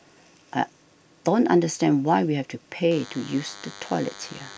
I don't understand why we have to pay to use the toilets here